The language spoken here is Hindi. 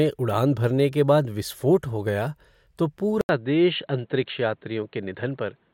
में उड़ान भरने के बाद विस्फोट हो गया तो पूरा देश अंतरिक्ष यात्रियों के निधन पर